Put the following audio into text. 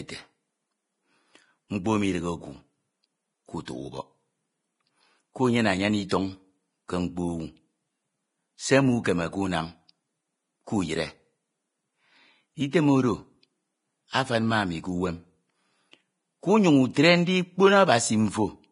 ete mkpo midighe ọku kutuk ubok. Kunyene ayan itọñ ke mkpo owu, se mukemeke unam kuyire. Item oro afam ma anu̇ ke uwem. Kunyun utre ndikpono Abasi mfo